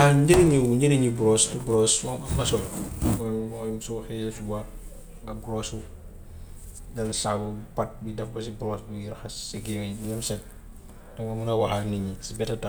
njëriñu njëriñu brosse to brosse moom am na solo. Man moom su ma xëyee suba nga borosu jël saabu pat bi def ko si boros mi ngi raxas sa gémméñ bi ba mu set danga mun a wax ak nit ñi su fekkee tam